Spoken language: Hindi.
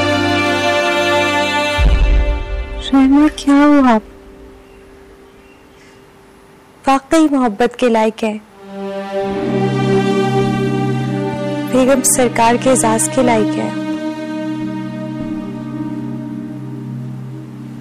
रहमा क्या हो आप वाकई मोहब्बत के लायक है बेगम सरकार के एजाज के लायक है